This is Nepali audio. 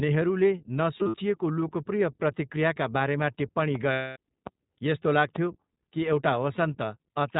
नेहरूले नसोचिएको लोकप्रिय प्रतिक्रियाका बारेमा टिप्पणी गरे, 'यस्तो लाग्थ्यो कि एउटा वसन्त